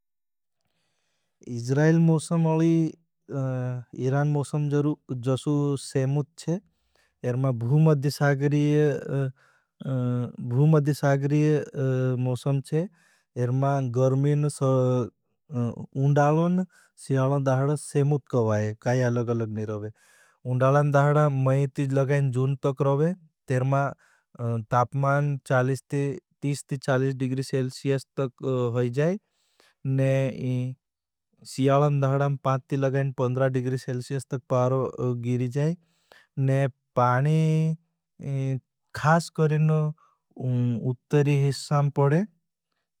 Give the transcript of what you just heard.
इजरायल मौसम अलि इरान मौसम जरू जसू सेमुत छे, इरमा भुमाद्यसागरी मौसम छे, इरमा गर्मिन उंडालन, सिहालन दहड़ा सेमुत कवाये, काई आलग अलग नहीं रहे। उंडालन दहड़ा मैये तीज लगाएं जून तक रोवे, तेरमा तापमान तीस चालीस दिग्री सेल्सियस तक होई जाए, सिहालन दहड़ां पांती लगाएं पंद्रह दिग्री सेल्सियस तक पारो गीरी जाए, पानी खास करें उतरी हिस्सां पड़े,